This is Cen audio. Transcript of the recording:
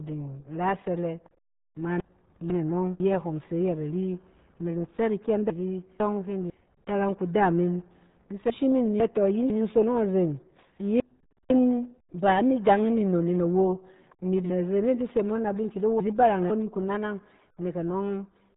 bin ra sɛlɛ ngma na anↄng, iyɛ hom se ayɛt ari nek in tsɛt ikyɛng dↄng fin di di torang kudaam min. in fɛ tↄ iyin shim yin imi nin sonong azeng, iyin ba ni gang in ni nnon yin awo imi di di barang ɛ-izenen di se mo in da bin ki di won yin kunanang. Nek anↄng